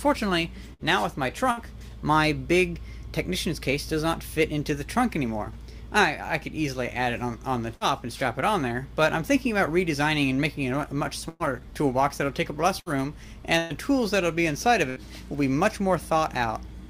unfortunately now with my trunk, my big technician's case does not fit into the trunk anymore. I, I could easily add it on, on the top and strap it on there, but I'm thinking about redesigning and making a much smaller toolbox that'll take up less room, and the tools that'll be inside of it will be much more thought out.